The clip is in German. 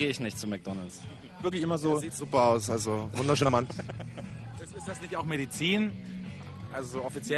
gehe ich nicht zu McDonalds. wirklich immer so... Er sieht super aus, also wunderschöner Mann. ist, ist das nicht auch Medizin? Also offiziell